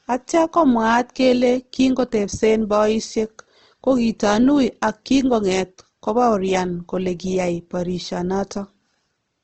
Atya komwaat kele kinkotebseen boliisyeek kokitanuu ak kinkong'eet kobaworyaan kole kiyaai barisyaa noton .